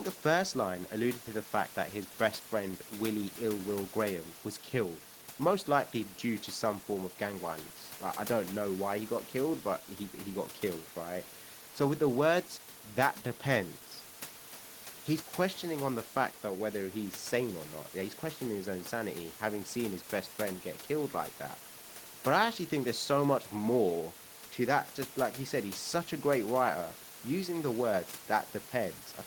the first line alluded to the fact that his best friend Willie Ill Will Graham was killed, most likely due to some form of gang violence. Like, I don't know why he got killed, but he he got killed, right? So with the words that depends, he's questioning on the fact that whether he's sane or not. Yeah, he's questioning his own sanity, having seen his best friend get killed like that. But I actually think there's so much more to that. Just like you said, he's such a great writer using the words that depends, I